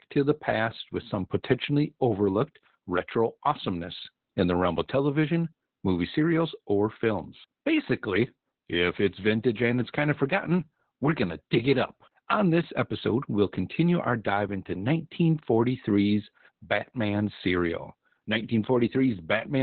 to the past with some potentially overlooked retro awesomeness in the realm of television, movie serials, or films. Basically, if it's vintage and it's kind of forgotten, we're going to dig it up. On this episode, we'll continue our dive into 1943's Batman serial. 1943's Batman